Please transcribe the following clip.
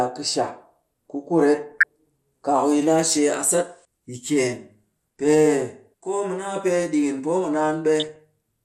a kɨshak ku kuret. Kwaaku naa shee a sat yi kyeen. Pee koo mu naa pee dikin poo mu naan ɓe